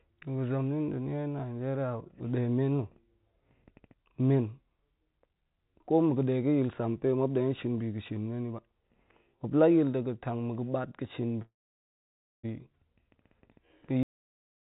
Bi ga̱ zem na̱ nda̱ nnie nigeria mmin-ko mma̱ ga̱ zem ga̱ yil ga̱sampe muop den shinshiel ni ba, muep la yil de ga̱n tang ma̱ ga̱ batga̱ shin bi, di